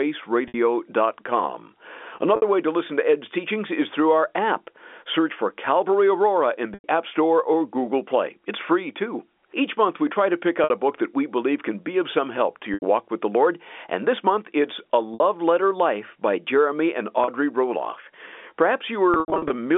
aboundinggraceradio.com. Another way to listen to Ed's teachings is through our app. Search for Calvary Aurora in the App Store or Google Play. It's free too. Each month, we try to pick out a book that we believe can be of some help to your walk with the Lord, and this month it's A Love Letter Life by Jeremy and Audrey Roloff. Perhaps you were one of the